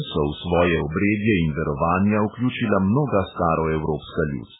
so v svoje obredje in verovanja vključila mnoga staroevropska ljudstva.